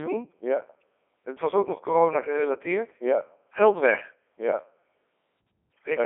miljoen. Ja. Het was ook nog corona gerelateerd. Ja. Geld weg. Ja. Rick,